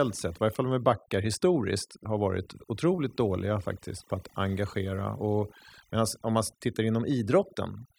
sett, i varje fall om vi backar historiskt, har varit otroligt dåliga faktiskt på att engagera. medan om man tittar inom idrotten